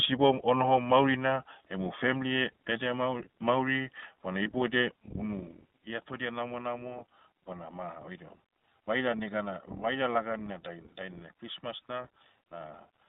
sibom onohom maurina, emu femli, edia maur- mauri, bona iboudiai, hunu, iatodia namonamo, bona ma oidibam, vaira negana- vaira lagan na daina. Dain na christmas na- na,